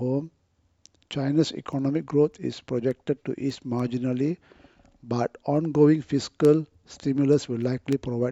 home China's economic growth is projected to ease marginally but ongoing fiscal stimulus will likely provide